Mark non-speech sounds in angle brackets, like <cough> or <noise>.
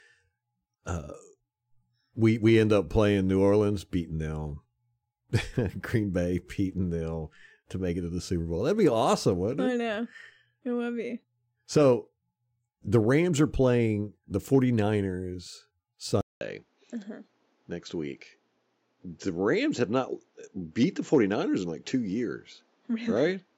Uh, we we end up playing New Orleans, beating them, <laughs> Green Bay, beating them to make it to the Super Bowl. That'd be awesome, wouldn't it? I know. It would be. So the Rams are playing the 49ers Sunday uh-huh. next week. The Rams have not beat the 49ers in like two years, really? right?